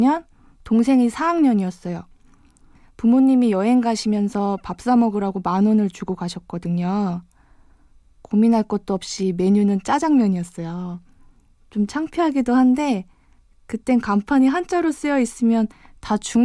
동생이 4학년이었어요. 부모님이 여행 가시면서 밥 사 먹으라고 만 원을 주고 가셨거든요. 고민할 것도 없이 메뉴는 짜장면이었어요. 좀 창피하기도 한데 그땐 간판이 한자로 쓰여 있으면 다